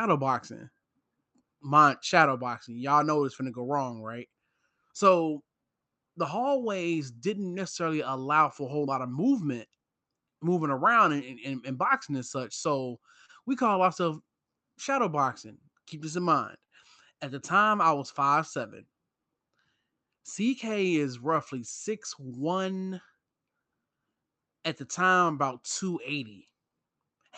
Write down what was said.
shadow boxing, my shadow boxing. Y'all know it's gonna go wrong, right? So the hallways didn't necessarily allow for a whole lot of movement, moving around and, and, and boxing and such. So we call ourselves shadow boxing. Keep this in mind. At the time, I was five seven. CK is roughly six one. At the time, about 280